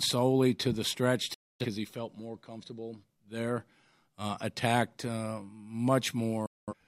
solely to the stretch because he felt more comfortable there. Uh, attacked uh, much more